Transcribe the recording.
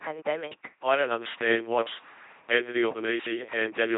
pandemic. I don't understand what Anthony Albanese and Daniel